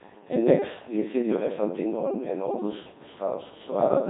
and next they say they got something on so I rather